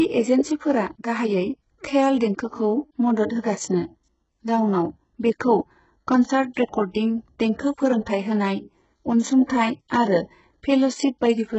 एजेन्सिफोरा गाहायै ख्याल देंखोखौ मदद होगासिनो, जाउनाव बेखौ कनसा्र्ट, रेकर्डिं, देंखो फोरोंथाय होनाय, अनसुंथाय आरो फेल'शिप बायदिफोरनि